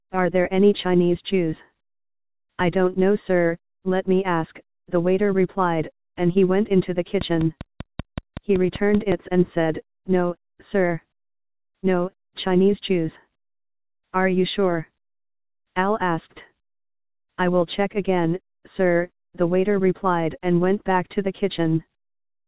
are there any Chinese Jews? I don't know sir, let me ask, the waiter replied, and he went into the kitchen. He returned in minutes and said, no, Sir. No, Chinese Jews. Are you sure? Al asked. I will check again, sir, the waiter replied and went back to the kitchen.